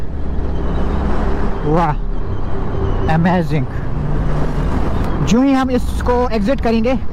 वाह अमेजिंग जो ही हम इसको एग्जिट करेंगे